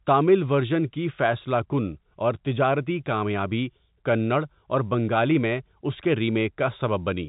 Tamil version کی فیصلہ کن اور تجارتی کامیابی کنڑ اور بنگالی میں اس کے ریمیک کا سبب بنی۔